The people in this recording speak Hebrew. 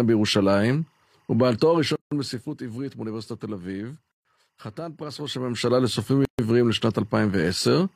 בירושלים. הוא בעל תואר ראשון בספרות עברית מאוניברסיטת תל אביב. חתן פרס ראש הממשלה לסופרים עבריים לשנת 2010.